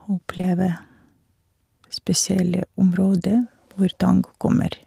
Oppleve spesielle område hvor tango kommer